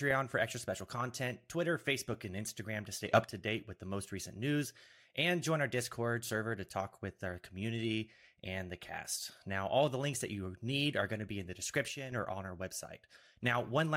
Patreon for extra special content, Twitter, Facebook, and Instagram to stay up to date with the most recent news, and join our Discord server to talk with our community and the cast. Now, all the links that you need are going to be in the description or on our website. Now, one